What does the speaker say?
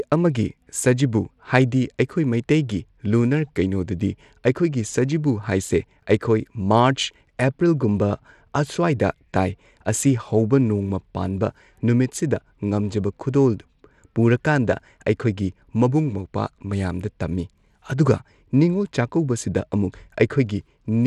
ꯑꯃꯒꯤ ꯁꯖꯤꯕꯨ ꯍꯥꯏꯗꯤ ꯑꯩꯈꯣꯏ ꯃꯩꯇꯩꯒꯤ ꯂꯨꯅꯔ ꯀꯩꯅꯣꯗꯗꯤ ꯑꯩꯈꯣꯏ ꯁꯖꯤꯕꯨ ꯍꯥꯏꯁꯦ ꯑꯩꯈꯣꯏꯒꯤ ꯃꯥꯔꯆ ꯑꯦꯄ꯭ꯔꯤꯜꯒꯨꯝꯕ ꯑꯁ꯭ꯋꯥꯏꯗ ꯇꯥꯏ ꯑꯁꯤ ꯍꯧꯕ ꯅꯣꯡꯃ ꯄꯥꯟꯕ ꯅꯨꯃꯤꯠꯁꯤꯗ ꯉꯝꯖꯕ ꯈꯨꯗꯣꯜ ꯄꯨꯔꯀꯥꯟꯗ ꯑꯩꯈꯣꯏꯒꯤ ꯃꯕꯨꯡ ꯃꯧꯄ꯭ꯋꯥ ꯃꯌꯥꯝꯗ ꯇꯝꯃꯤ ꯑꯗꯨꯒ ꯅꯤꯉꯣꯜ ꯆꯥꯛꯀꯧꯕꯁꯤꯗ ꯑꯃꯨꯛ ꯑꯩꯈꯣꯏꯒꯤ